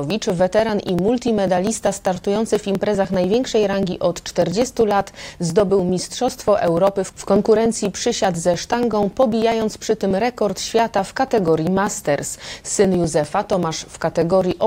weteran i multimedalista startujący w imprezach największej rangi od 40 lat, zdobył Mistrzostwo Europy w konkurencji przysiad ze sztangą, pobijając przy tym rekord świata w kategorii Masters. Syn Józefa, Tomasz, w kategorii